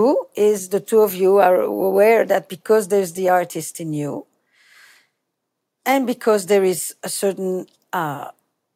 two is the two of you are aware that because there's the artist in you, and because there is a certain uh,